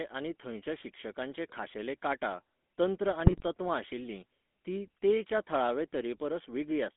आनी थंयच्या शिक्षकांचे खाशेले काटा, तंत्र आनी तत्वां आशिल्लीं, तीं 'ते'च्या थळावे तरेपरस वेगळीं